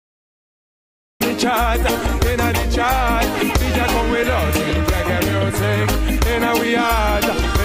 the chart, in a the chart. DJ come with us, sweet reggae music in a we are, in